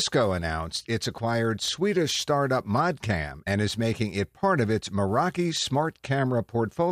Cisco announced it's acquired Swedish startup Modcam and is making it part of its Meraki smart camera portfolio